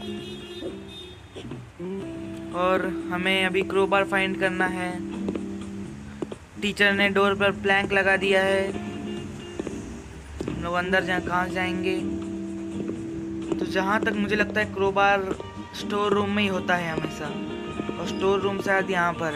और हमें अभी क्रोबार फाइंड करना है टीचर ने डोर पर प्लैंक लगा दिया है हम लोग अंदर जहाँ कहाँ जाएंगे तो जहाँ तक मुझे लगता है क्रोबार स्टोर रूम में ही होता है हमेशा और स्टोर रूम शायद यहाँ पर